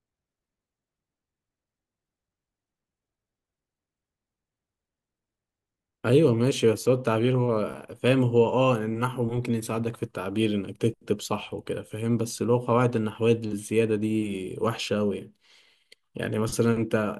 ايوه ماشي بس هو التعبير هو فاهم هو اه النحو ممكن يساعدك في التعبير انك تكتب صح وكده فاهم بس لو قواعد النحويه الزياده دي وحشه قوي يعني يعني مثلا انت